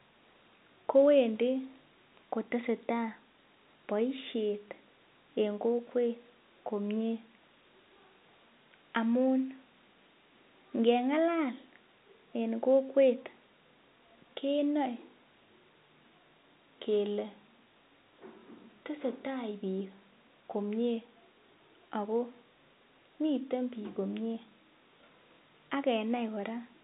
kowendi kotestai baishet en kokwet komie amun ngengalal en kokwet kenae kele tesetai bik komie ako miten bik komie akenai koraa